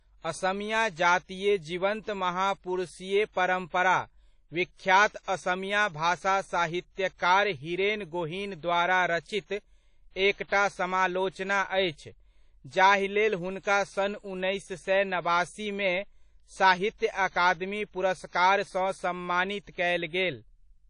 असमिया जातीय जीवन्त महापुरुषीय परम्परा, विख्यात असमिया भाषा साहित्यकार हीरेन गोहीन द्वारा रचित एकटा समालोचना अछि जाहिलेल हुनका सन् उन्नैस सए नबासीमे, साहित्य अकादमी पुरस्कारसँ सम्मानित कयल गेल।